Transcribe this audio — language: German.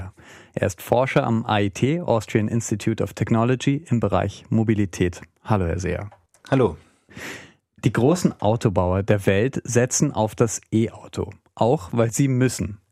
Er ist Forscher am AIT, Austrian Institute of Technology, im Bereich Mobilität. Hallo, Herr Seher. Hallo. Die großen Autobauer der Welt setzen auf das E-Auto, auch weil sie müssen.